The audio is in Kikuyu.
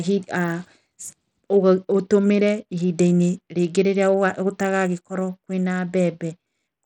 ihinda, ũtũmĩre ihinda-inĩ rĩngĩ rĩrĩa gũtagagĩkorwo kwĩna mbembe.